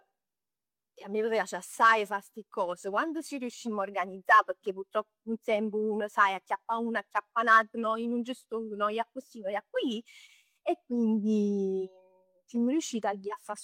Che a me m' piace assaje a fa sti cos. Quando ci riuscimmo a organizzà pecchè purtroppo nun semp uno sai acchiappa a uno, acchiappa a n'ato, no io nun c'stong, no io accussì e no io accullì. E quindi simm riusciti a ji a fa